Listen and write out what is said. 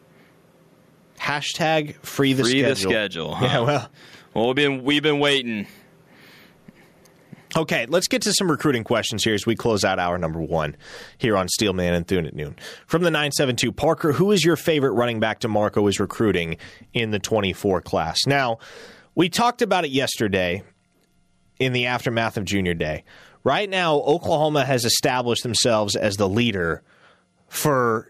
Hashtag free the free schedule. the schedule. Huh? Yeah, well, well, we've been we've been waiting. Okay, let's get to some recruiting questions here as we close out hour number one here on Steelman and Thune at noon. From the 972, Parker, who is your favorite running back DeMarco is recruiting in the 24 class? Now, we talked about it yesterday in the aftermath of junior day. Right now, Oklahoma has established themselves as the leader for